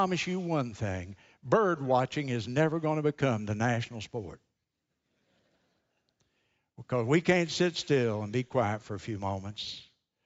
promise you one thing bird watching is never going to become the national sport. Because we can't sit still and be quiet for a few moments.